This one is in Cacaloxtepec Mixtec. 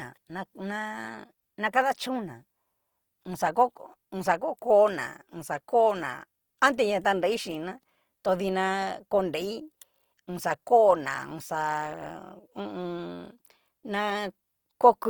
na- na na kadachón na oxa oko oxa okoná oxa koná antes na tanrai xhinna to dina konrei, na kona oxa hu u un. na ko